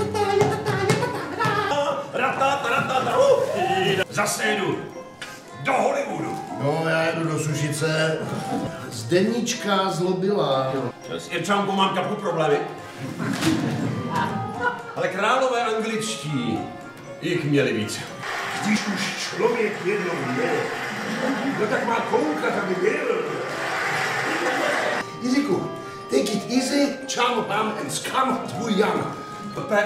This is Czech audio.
Zase jdu do Hollywoodu. No, já jdu do Sušice. Zdeníčka zlobila. S Irčánkou mám kapku problémy. Ale králové angličtí, jich měli víc. Když už člověk jednou měl, no tak má koukat, aby měl. Easy cool. Take it easy, čau bam and skam tvůj Jan.